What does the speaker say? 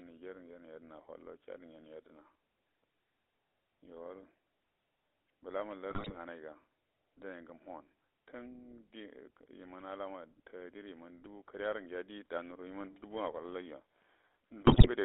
niger njen yadena follo chad ngen yadəna yuwaru blama lartu nganai ga duna ngu manə tun di iman alama tagdir iman dubu kəriyaru ngiya drannaru iman dubuwo akulallaija ndu ngude